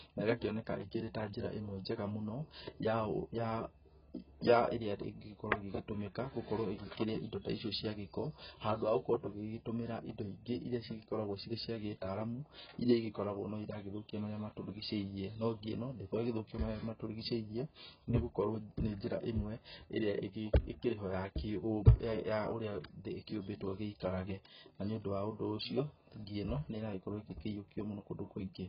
Na ĩgakĩoneka ĩkĩrĩ ta njĩra ĩmwe njega mũno ĩrĩa ĩngĩkorwo ĩgĩtũmĩka gũkorwo ĩgĩkĩrĩrĩa indo ta icio ũguo cia gĩko, handũ ha gũkorwo tũgĩtũmĩra indo ingĩ iria cikoragwo irĩ cia gĩĩtaramu. Iria ikoragwo no iragúgĩthũkia marĩa matũrigicĩirie. No ngi ĩno, ndĩkoragwo ĩgĩthũkia marĩa matũrigicĩirie, nĩ gũkorwo nĩ njĩra ĩmwe ĩría ĩkoragwo ĩkĩrĩ ho ya ũrĩa ĩgĩkoragwo ĩkĩũmbĩtwo ĩgĩikarage. Na nĩ ũndũ wa ũndũ ũcio ngi ĩno nĩragĩkorwo ĩkĩyiũkio mũno kũndũ kũingĩ.